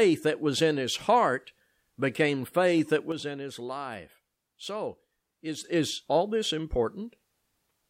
that was in his heart became faith that was in his life. So, is, is all this important?